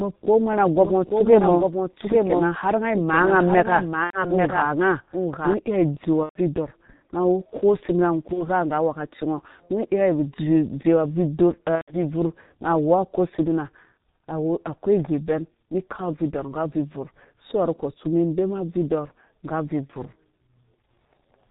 ukpo ungwerha agoupungo utsuke mɔ skikenan har unga imaanga ameka ungo ugha unga ungo iya udziu abvurh idɔɔrh unga kose bina ungo igha nggu awɛkaci ngo ungo iya idziu abvurdzur abvurh unga awea kose bina awu akoi iguibɛn ni kau abvurh idɔɔrh nggu abvurh ibvurh su ha rukpɔ utsu umum ibema abvurh idɔɔrh nggu abvurh ibvurh